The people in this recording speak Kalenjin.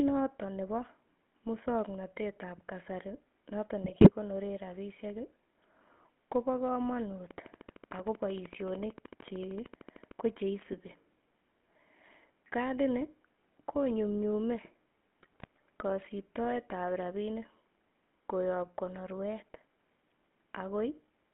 noto nebo muswoknatet ab kasari noton nekikonoren rabishek kobo komonut ago boisionikyik ko che isubi: Kadit ni konyumnyume kosibtoet ab rabinik koyob konorwet agoi